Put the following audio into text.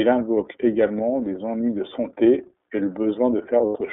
Il invoque également des ennuis de santé et le besoin de faire autre